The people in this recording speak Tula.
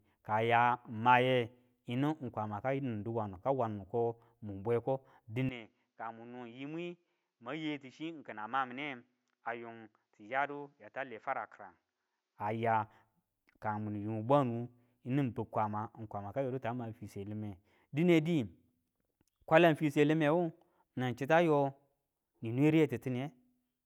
kaya ng maye yinu kwama kanin diwanu ka wanin nu ko mun bweko, dine kamun no yimwi mwang yetu chi kima mamine, a yung tiyadu yata le fara kirangin aya ka munin yung bwanu yinu biu kwama ng kwama ka yodu ta ma fiswe lime, dine di kwalan fiswe limewu nang chita yo ninwe riye titiniye.